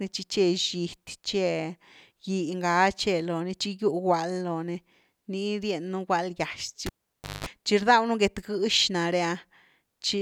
ni tchi che xity, tche giny ga che lo ni tchi giw guald lo ni ni rienu gual gyax tchi rdaw get-gëx nare’ah tchi